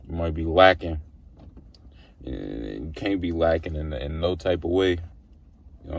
you might be lacking. You can't be lacking in, in no type of way. You know what